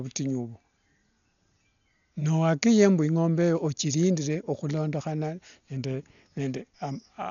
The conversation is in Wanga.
ovutinyo ovo, nowakikishie mbu ing'ombe eyo oyirindire ohulondohana nde